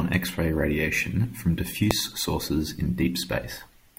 on X-ray radiation from diffuse sources in deep space.